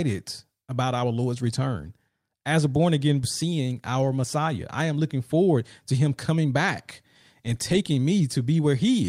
about our Lord's return. As a born again seeing our Messiah. I am looking forward to him coming back and taking me to be where He